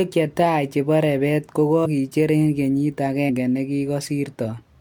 che tai chepo rrepet kokokicher en keyit agenge nikokosirton